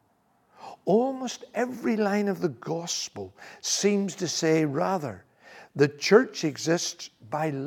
Almost every line of the gospel seems to say, rather, the church exists by